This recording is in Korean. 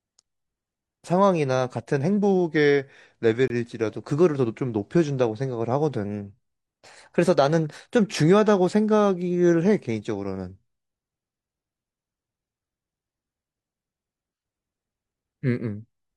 상황이나 같은 행복의 레벨일지라도 그거를 더 좀 높여준다고 생각을 하거든. 그래서 나는 좀 중요하다고 생각을 해, 개인적으로는. 응, 응,